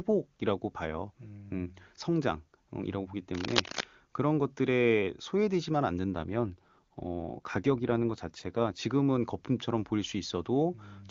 회복이라고 봐요. 음, 음. 성장이라고 어, 보기 때문에 그런 것들에 소외되지만 않는다면 어, 가격이라는 것 자체가 지금은 거품처럼 보일 수 있어도 음.